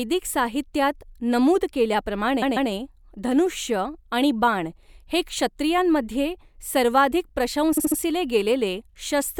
वैदिक साहित्यात नमूद केल्याप्रमाणे, धनुष्य आणि बाण हे क्षत्रियांमध्ये सर्वाधिक प्रशंसिले गेलेले शस्त्र